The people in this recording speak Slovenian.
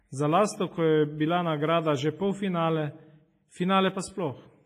Za Lastovko je bila nagrada že polfinale, finale pa sploh.